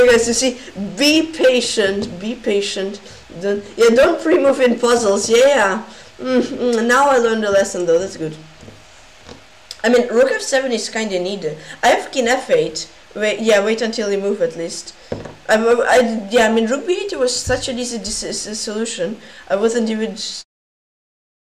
guys, you see, be patient, be patient. Don't, yeah, don't pre-move in puzzles, yeah. Mm -hmm. Now I learned a lesson, though, that's good. I mean, rook f7 is kinda needed. I have king f8. Wait, yeah, wait until you move at least. I, I, yeah, I mean, rook b8 was such an easy solution. I wasn't even, mm, yeah, oh, well,